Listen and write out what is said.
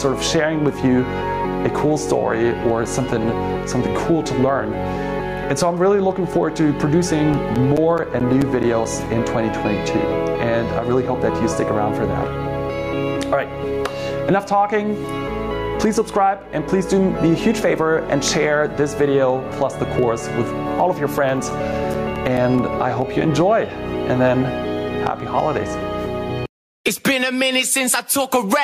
sort of sharing with you a cool story or something something cool to learn. And so I'm really looking forward to producing more and new videos in 2022. And I really hope that you stick around for that. All right, enough talking. Please subscribe and please do me a huge favor and share this video plus the course with all of your friends. And I hope you enjoy. And then happy holidays. It's been a minute since I took a rest.